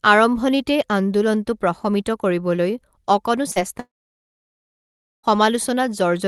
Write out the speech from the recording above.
আৰম্ভণিতেই আন্দোলনটো প্ৰশমিত কৰিবলৈ অকণো চেষ্টা সমালোচনাত